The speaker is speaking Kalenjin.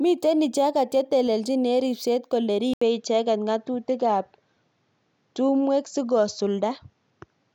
mitei icheket cheteleljin eng ribset kole ribei icheket ngatutik ab tungwek sikosulda.